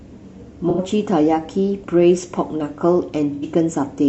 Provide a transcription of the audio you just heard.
Mochi Taiyaki Braised Pork Knuckle and Chicken Satay